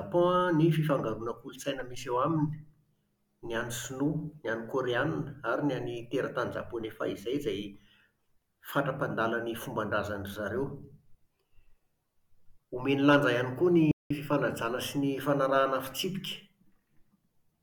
Japon an ny fifangaroana kolontsaina misy ao aminy: ny an'ny Shinoa, ny an'ny Koreàna, ary ny an'ny teratany Japoney fahizay izay fatra-pandala ny fombandrazan-dry zareo. Omeny lanja ihany koa ny fifanajana sy ny fanarahana fitsipika